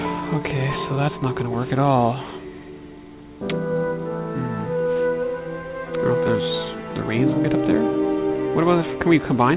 Okay, so that's not going to work at all. Hmm. I don't know if there's... the rains will get up there? What about if... can we combine